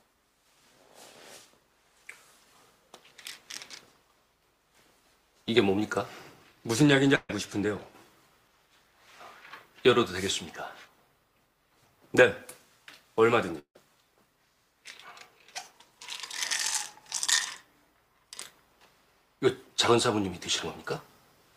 이게 뭡니까? 무슨 약인지 알고 싶은데요. 열어도 되겠습니까? 네, 얼마든지. 이거 작은 사모님이 드시는 겁니까?